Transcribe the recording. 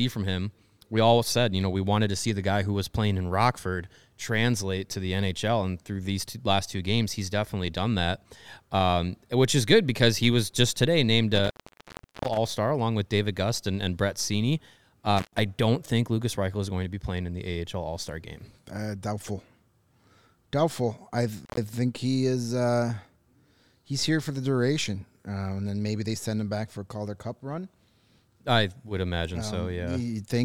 from him. We all said, you know, we wanted to see the guy who was playing in Rockford translate to the NHL, and through these two, last two games, he's definitely done that, um, which is good because he was just today named All Star along with David Gust and, and Brett Seney. Um, I don't think Lucas Reichel is going to be playing in the AHL All Star game. Uh, doubtful. Doubtful. I I think he is. Uh, he's here for the duration, uh, and then maybe they send him back for a Calder Cup run. I would imagine um, so. Yeah. You think